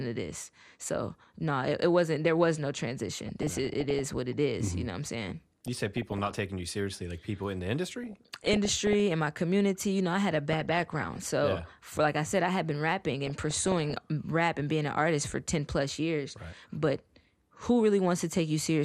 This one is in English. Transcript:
of this. So no, it, it wasn't. There was no transition. This right. is, it is what it is, mm-hmm. You know what I'm saying? You said people not taking you seriously, like people in the industry? Industry and my community. You know, I had a bad background. So, yeah. for like I said, I had been rapping and pursuing rap and being an artist for 10 plus years. Right. But who really wants to take you serious